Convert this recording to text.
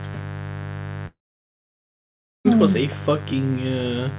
drink was a fucking uh,